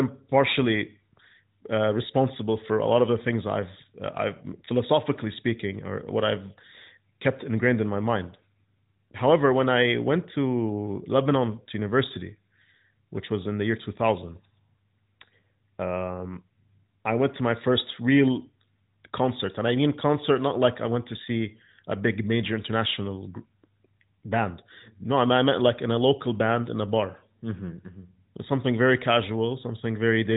them partially uh, responsible for a lot of the things I've, uh, I've philosophically speaking, or what I've kept ingrained in my mind. However, when I went to Lebanon to university, which was in the year 2000, um, I went to my first real concert. And I mean concert, not like I went to see a big major international gr- band. No, I meant like in a local band in a bar. Mm-hmm, mm-hmm. Something very casual, something very day